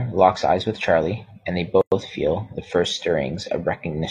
locks eyes with Charlie, and they both feel the first stirrings of recognition.